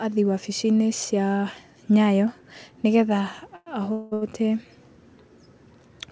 athiĩ wabici-inĩ cia Nyayo nĩgetha ahote